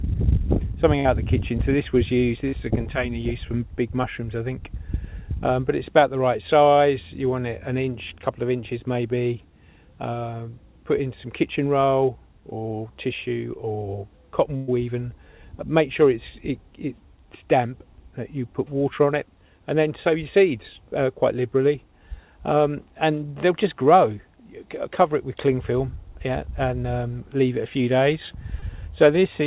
kitchen, something out of the kitchen. So this was used, this is a container used for big mushrooms, I think. Um, but it's about the right size. You want it an inch, couple of inches maybe. Um, put in some kitchen roll or tissue or cotton wool even. Uh, make sure it's it, it's damp. That you put water on it, and then sow your seeds uh, quite liberally, um, and they'll just grow. Cover it with cling film, yeah, and um, leave it a few days. So this